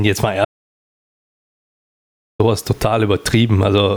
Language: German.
jetzt mal ernsthaft, sowas total übertrieben. Also